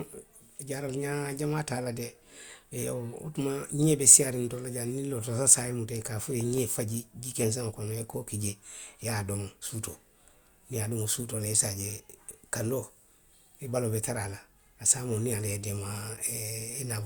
jaaraariňaa jamaa te a la de. wo tuma ňiŋ ne be siiyaariŋ ntelu la jaŋ niw lootoo saasaa ye i muta, a ka a fo i ye i ňee faji jii kenseŋo kono i ye koo ki jee i ye a domo suutoo. niŋ i ye a domo suutoo la i se a je, kandoo, i baloo be taraa la; a saamoo niŋ ala ye i deemaa, e i niŋ a